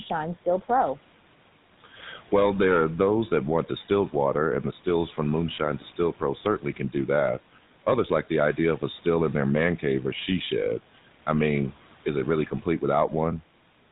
Moonshine Still Pro? Well, there are those that want distilled water, and the stills from Moonshine to Still Pro certainly can do that. Others like the idea of a still in their man cave or she shed. I mean, is it really complete without one?